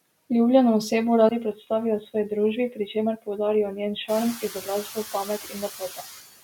Ljubljeno osebo radi predstavijo svoji družbi, pri čemer poudarjajo njen šarm, izobrazbo, pamet in lepoto.